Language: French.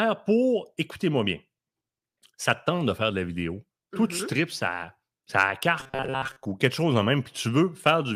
pour, écoutez-moi bien, ça te tente de faire de la vidéo. Tout tu mm-hmm. tripes, ça, ça carpe à l'arc ou quelque chose en même, puis tu veux faire du